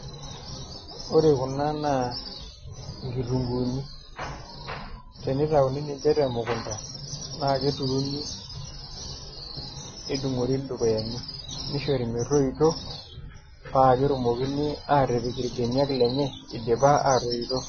Ore kuna naa nkitunkuuni. Tenitauni ninche temukunta, na keturuni, nedung'ori dukuyani. Nishori metoito, paketumokini atipik irbeniak lenye, idipa atoito.